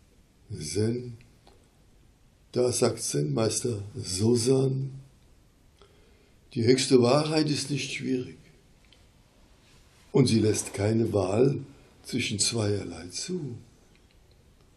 Zen, da sagt Zen-Meister Susan, die höchste Wahrheit ist nicht schwierig und sie lässt keine Wahl zwischen zweierlei zu.